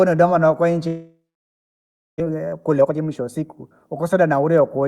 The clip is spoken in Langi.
nidoma na koo inchi neikwire kule ukade mwisho wa siku. Ukusoda na uliya ukuujira,